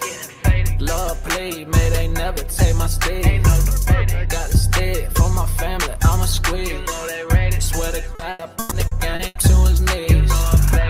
bean. Love, please, may they never take my stick. Got the stick for my family, I'm going to squeeze. Swear to God, I bring the game to his